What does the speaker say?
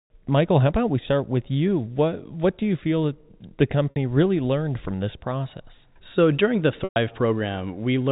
Michael, how about we start with you? What what do you feel that the company really learned from this process? So during the Thryve program, we